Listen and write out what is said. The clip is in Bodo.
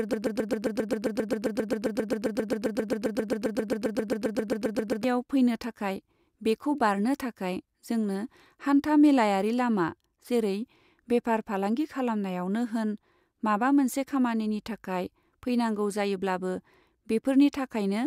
फैनाै थाखाय, बेखाै बारनाे थाखाय, जोंनो हान्था मेलायारि लामा, जेरै बेफार फालांगि खालामनायावनो होन, माबा मोनसे खामानिनि थाखाय फैनांगौ जायोब्लाबो बेफोरनि थाखायनो